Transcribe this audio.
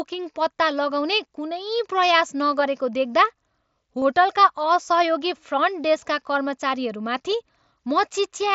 booking पत्ता लगाउने कुनै प्रयास नगरेको देख्दा होटलका असहयोगी फ्रन्ट डेस्कका कर्मचारीहरूमाथि म चिच्याएँ